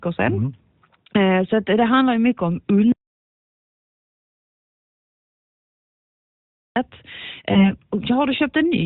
sedan. Mm. Eh, så det handlar mycket om underhåll, trädet. Eh, har du köpt en ny